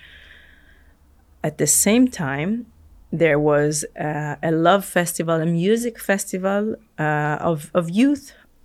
at the same time there was uh, a love festival a music festival uh, of of youth